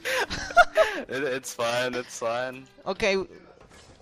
it, it's fine, it's fine. Okay,